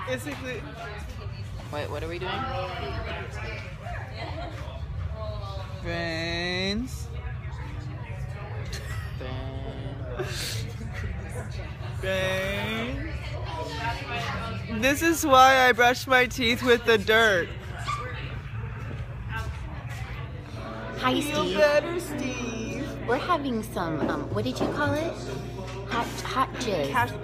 It's a gluten. Wait, what are we doing? Brains. Brains. Brains. This is why I brush my teeth with the dirt. Hi, Steve. Feel better, Steve. We're having some, um, what did you call it? Hot, hot jizz.